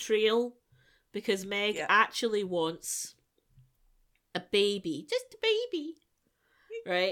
betrayal because Meg yeah. actually wants a baby, just a baby, right?